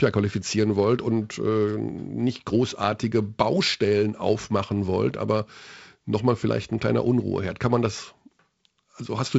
qualifizieren wollt und äh, nicht großartige Baustellen aufmachen wollt, aber nochmal vielleicht ein kleiner Unruheherd. Kann man das also hast du